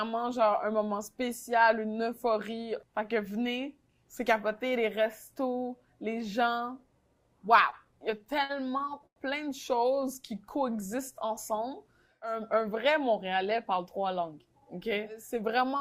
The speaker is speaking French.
vraiment genre un moment spécial, une euphorie. Fait que venez, c'est capoté, les restos, les gens. Wow! il y a tellement plein de choses qui coexistent ensemble. Un, vrai Montréalais parle trois langues. OK? C'est vraiment